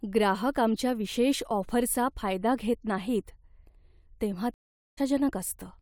ग्राहक आमच्या विशेष ऑफरचा फायदा घेत नाहीत तेव्हा निराशाजनक असतं.